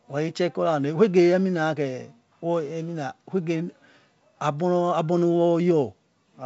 who khachecki orane ukegeyrinh eh emin aboni awana your